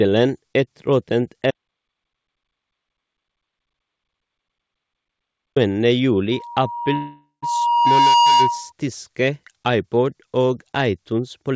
tittelen «Et råttent 7. juli Apples monopolistiske iPod- og iTunes-politikk.